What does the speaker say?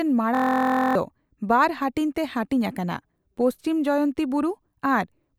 ᱢᱟᱲᱟᱝ ᱫᱚ ᱵᱟᱨ ᱦᱟᱹᱴᱤᱧ ᱛᱮ ᱦᱟᱹᱴᱤᱧ ᱟᱠᱟᱱᱟ ᱺ ᱯᱚᱪᱷᱤᱢ ᱡᱚᱭᱚᱱᱛᱤ ᱵᱩᱨᱩ ᱟᱨ